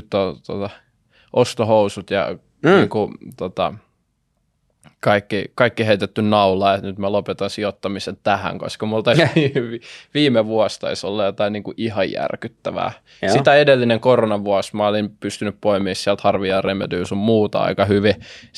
nyt on tota, ostohousut ja mm. niin kuin, tota, kaikki, kaikki heitetty naulaa, että nyt mä lopetan sijoittamisen tähän, koska multa viime vuosi taisi olla jotain niin kuin ihan järkyttävää. Joo. Sitä edellinen koronavuosi mä olin pystynyt poimimaan sieltä harvia remedy sun muuta aika hyvin.